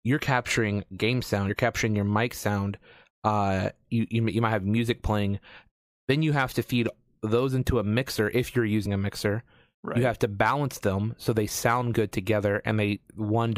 you're capturing game sound, you're capturing your mic sound. Uh, you, you you might have music playing, then you have to feed those into a mixer if you're using a mixer. Right. You have to balance them so they sound good together and they one